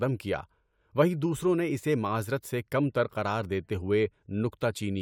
مقدم کیا، وہیں دوسروں نے اسے معذرت سے کم تر قرار دیتے ہوئے نکتہ چینی